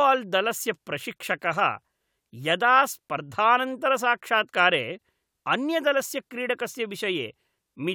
फ़ुट्बाल्दलस्य प्रशिक्षकः यदा स्पर्धानन्तरसाक्षात्कारे अन्यदलस्य क्रीडकस्य विषये